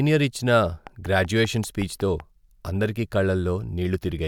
Senior ఇచ్చిన graduation స్పీచ్తో అందరికీ కళ్లలో నీళ్ళు తిరిగాయి.